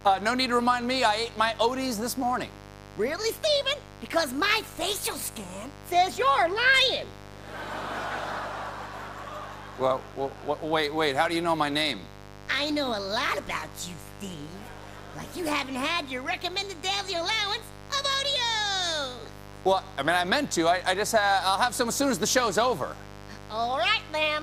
Uh, no need to remind me, I ate my Odies this morning. Really, Stephen? Because my facial scan says you're lying. well, well, wait, wait, how do you know my name? I know a lot about you, Steve. Like you haven't had your recommended daily allowance of Odeos! Well, I mean, I meant to. I, I just, uh, I'll have some as soon as the show's over. All right, ma'am.